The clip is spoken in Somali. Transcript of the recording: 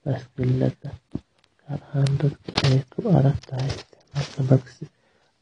baaskiilada, gaar ahaan dadka ay ku adkaato isticmaalka